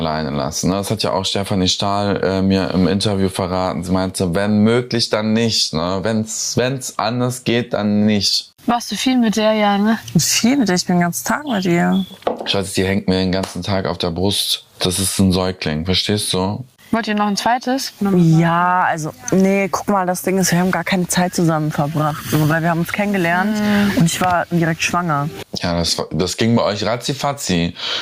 alleine lassen. Ne? Das hat ja auch Stefanie Stahl äh, mir im Interview verraten. Sie meinte, wenn möglich, dann nicht. Ne? Wenn's, wenn's anders geht, dann nicht. Warst du viel mit der, ja, ne? Viel mit der, ich bin den ganzen Tag mit ihr. Scheiße, die hängt mir den ganzen Tag auf der Brust. Das ist ein Säugling, verstehst du? Wollt ihr noch ein zweites? Ja, also, nee, guck mal, das Ding ist, wir haben gar keine Zeit zusammen verbracht, so, weil wir haben uns kennengelernt mhm. und ich war direkt schwanger. Ja, das, war, das ging bei euch ratzifatzi.